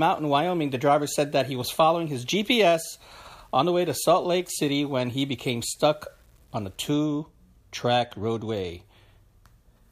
Mountain, Wyoming, the driver said that he was following his GPS on the way to Salt Lake City when he became stuck on a two track roadway.